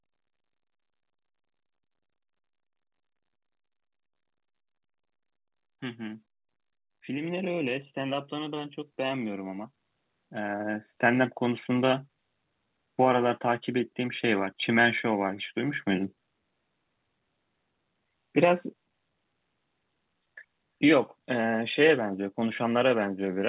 Hı hı. Filmleri öyle. Stand-up'larını ben çok beğenmiyorum ama. E, stand-up konusunda bu aralar takip ettiğim şey var. Çimen Show var. Hiç duymuş muydun? Biraz Yok, e, şeye benziyor, konuşanlara benziyor biraz